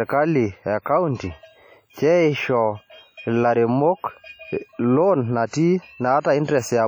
serkali ekaunti, keisho ilaremok loan naata interest